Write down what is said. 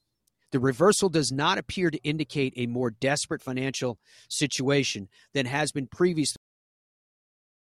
The reversal does not appear to indicate a more desperate financial situation than has been previously